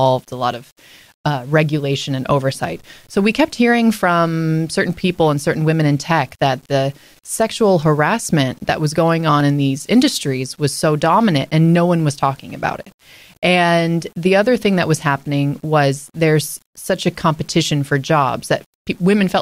involved, a lot of uh, regulation and oversight. So we kept hearing from certain people and certain women in tech that the sexual harassment that was going on in these industries was so dominant and no one was talking about it. And the other thing that was happening was there's such a competition for jobs that pe- women felt